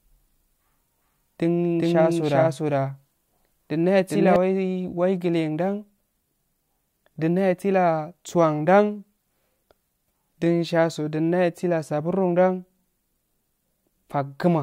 dinsha soda dinda asila wai nte nda dinda asila suwa ndan din shaso dinda asila sabur nondan fakquma